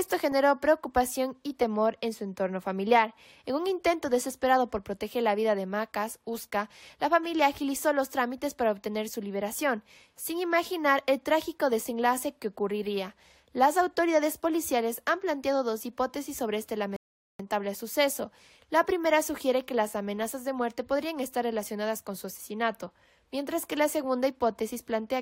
Esto generó preocupación y temor en su entorno familiar. En un intento desesperado por proteger la vida de Macas, Uska, la familia agilizó los trámites para obtener su liberación, sin imaginar el trágico desenlace que ocurriría. Las autoridades policiales han planteado dos hipótesis sobre este lamentable suceso. La primera sugiere que las amenazas de muerte podrían estar relacionadas con su asesinato, mientras que la segunda hipótesis plantea